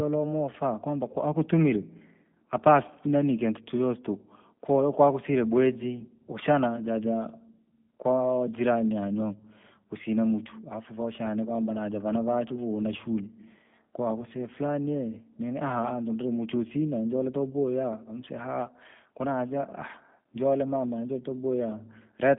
wamofya kwambaa koo akutumire, hapa afuma kintu chochose tuku. Koo kwakusire bwejii, ukashana ja- ja, koo jirani anywamu, kusina muchu, afu vaushana kwamba najava nava chukuu nashule. Koo akosee flani ee, nini ahaa anindrii muchu usianaa nijole tobaiyaa kamuse ahaa, konajaa jolee mama njoo toboiyoa, retaa